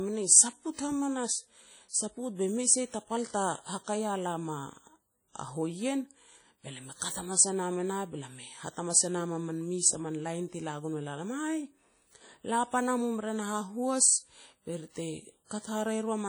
e nah i saput hamanas, saput be mei sai tapal ta haka ia lam a hoien. Be lam e kat hamas e nam e nah be lam e hat hamas e nam a min mes a min lain ti la gon me la lam, "Aih, la pana mum re na hahuas, be ri te kat haraeh ro man